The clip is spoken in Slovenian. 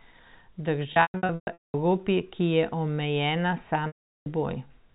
Država v Evropi, ki je omejena sama seboj.